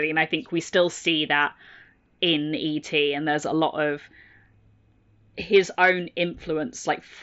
and i think we still see that in et and there's a lot of his own influence like